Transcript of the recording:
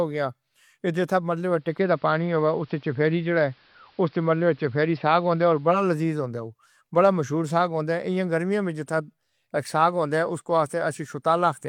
ہوگیا، اے جیتھے مرلے دا ٹکا ہوا پانی ہو وے اتھے جو فیری جیڑا اے، استو مرلے وچ فیری ساگ ہوندا اے اور بڑا لذیذ ہوندا اے او۔ بڑا مشہور ساگ ہوندا اے، ائیاں گرمیاں وچ اتتھاں اک ساگ ہوندا اے اسکو آخدے آں اسسی شوتال آختے